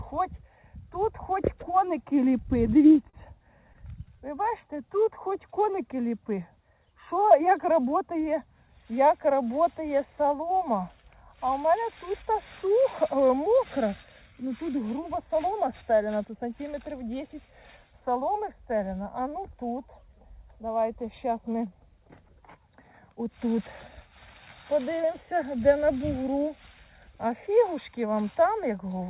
хоч тут хоч коники ліпи, дивіться. Ви бачите, тут хоч коники ліпи. Що, як працює, як працює солома? А в мене тут та суха, мокра. Ну Тут груба солома стелена, тут сантиметрів 10 соломи встелена. А ну тут. Давайте зараз ми отут. Подивимося, де на бугру. А фігушки вам там, як